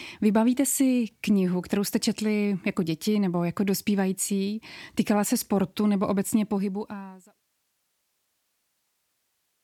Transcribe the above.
Vybavíte si knihu, kterou jste četli jako děti nebo jako dospívající? Týkala se sportu nebo obecně pohybu a zaujala vás do té míry, že si ji pamatujete dodnes?